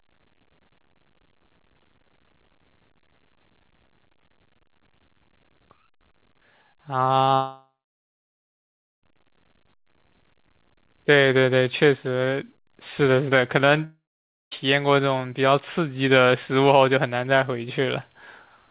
啊，对对对，确实是的，是的，可能验过这种比较刺激的食物后，就很难再回去了。